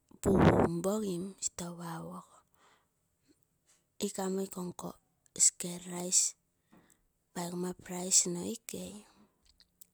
puppumpogim store ogo. Iko amo ikonko skel rice paigoma price noikei.